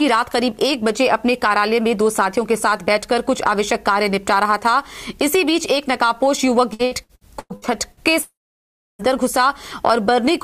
की रात करीब एक बजे अपने कार्यालय में दो साथियों के साथ बैठकर कुछ आवश्यक कार्य निपटा रहा था इसी बीच एक नकाबपोश युवक गेट को झटके अंदर घुसा और बर्नी